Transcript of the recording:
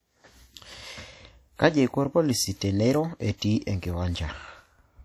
Kaji eiko irpolisi teneiro etiii enkiwancha.